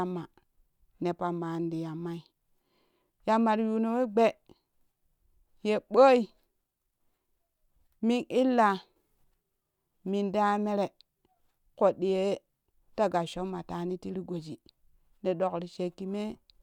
yamma ne pamman ti yammai yama mati yumo we gbee ye ɓoimin illa minɗa ya mere ƙoɗɗi ye ta gasshon mataniti ti goji ne ɗok ti shekki me